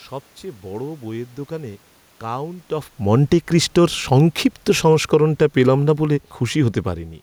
সবচেয়ে বড় বইয়ের দোকানে "কাউন্ট অফ মন্টে ক্রিস্টোর" সংক্ষিপ্ত সংস্করণটা পেলাম না বলে খুশি হতে পারিনি।